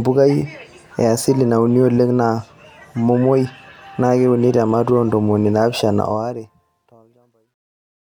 empukai e asili nauni oleng' naa olmomoi aa keuni tematua oo ntomoni naapishana o are lolchambai.